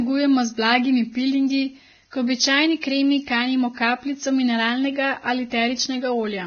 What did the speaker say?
negujmo z blagimi pilingi, k običajni kremi kanimo kapljico mineralnega ali eteričnega olja.